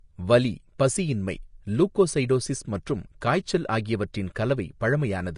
வலி, பசியின்மை, லுகோசைடோசிஸ் மற்றும் காய்ச்சல் ஆகியவற்றின் கலவை பழமையானது.